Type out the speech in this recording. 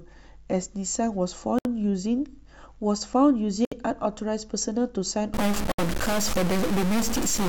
as Nissan was found using unauthorised personnel to sign off on cars for domestic